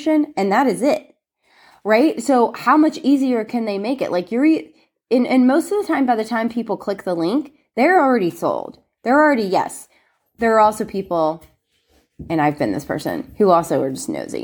and that is it. Right? So, how much easier can they make it? Like, you're, in. and most of the time, by the time people click the link, they're already sold. They're already, yes. There are also people, and I've been this person, who also are just nosy